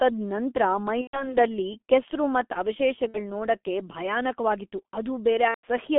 ನಂತ್ರ ಮೈದಾನದಲ್ಲಿನ್ ಕೆಸ್ರು ಮತ್ ಅವಶೇಷಗಳ್ ನೋಡಕ್ಕೆ ಭಯಾನಕವಾಗಿತ್ತು. ಅದು ಬೇರೆ ಅಸಹ್ಯವಾಗಿತ್ತು.